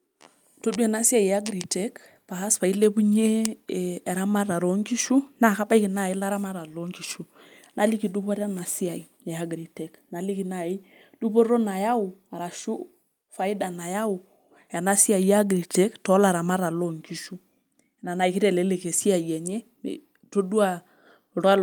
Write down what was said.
Todua ena siai e agritech paas pailepunyie eh eramatare onkishu naa kabaiki naai ilaramatak lonkishu naliki dupoto ena siai e agritech naliki naai dupoto nayau arashu faida nayau ena siai e agritech tolaramatak lonkishu enaa naai kitelelek esiai enye todua oltung'ani